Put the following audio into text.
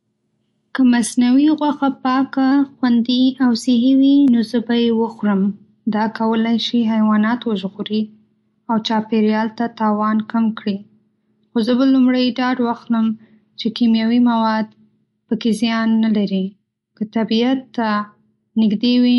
که مصنوعي غوښه پاکه، خوندي او صحی وي، نو زه به یې وخورم. دا کولی شي حیوانات وژغوري او چاپېریال ته تاوان کم کړي. خو زه به لومړی ډاډ واخلم چې کیمیاوي مواد پکې زیان نه لري. که طبيعت ته نږدې وي،